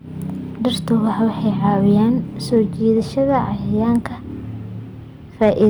Dhirta ubaxa waxay caawiyaan soo jiidashada cayayaanka faafiya